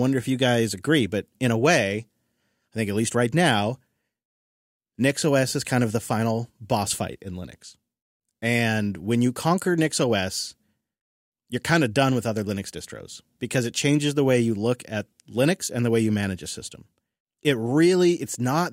wonder if you guys agree, but in a way, I think at least right now, NixOS is kind of the final boss fight in Linux. And when you conquer NixOS, you're kind of done with other Linux distros because it changes the way you look at Linux and the way you manage a system. It really it's not